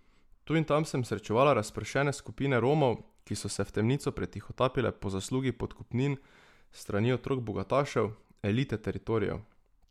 Tu in tam sem srečevala razpršene skupine Romov, ki so se v temnico pretihotapile po zaslugi podkupnin s strani otrok bogatašev, elite teritorijev.